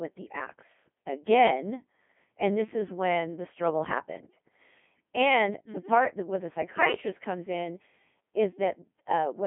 with the axe again. And this is when the struggle happened. And mm-hmm. the part that where the psychiatrist comes in is that uh, what